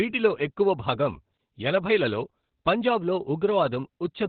వీటిలో ఎక్కువ భాగం ఎనభైలలో పంజాబ్లో ఉగ్రవాదం